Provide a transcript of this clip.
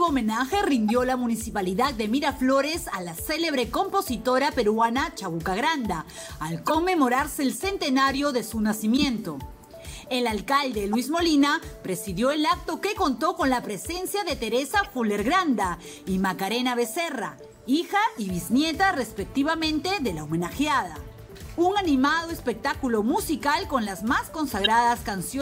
homenaje rindió la Municipalidad de Miraflores a la célebre compositora peruana Chabuca Granda, al conmemorarse el centenario de su nacimiento. El alcalde Luis Molina presidió el acto que contó con la presencia de Teresa Fuller Granda y Macarena Becerra, hija y bisnieta respectivamente de la homenajeada. Un animado espectáculo musical con las más consagradas canciones